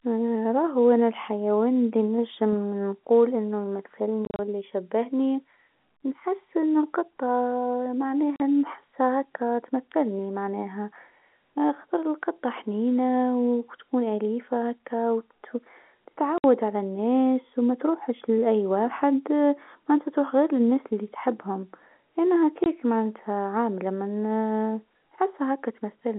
اه هراه هو الحيوان اللي نجم نقول أنو يمثلنى ولا يشبهني نحس أنه القطة معناه نحسها هكا تمثلنى معناها خطر القطة حنينة وتكون أليفة هكا وتتعود على الناس وما تروحش لأى واحد ما تروح غير للناس اللي تحبهم لأنها هككا مانتا عاملة نحسها هاكا تمثلنى.